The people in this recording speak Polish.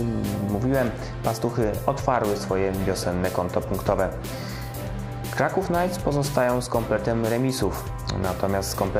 mówiłem, pastuchy otwarły swoje wiosenne konto punktowe. Kraków Knights pozostają z kompletem remisów, natomiast z kompletem